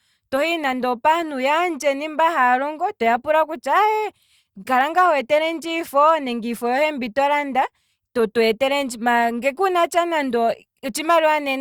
tohi nande opaantu yaandjeni mba haya longo, toya pula kutya aye kala ngaa hwe telendje iifo nenge iifo yohe mbi to landa tweetelendje, nge kunatsha nande otshimaliwa nenge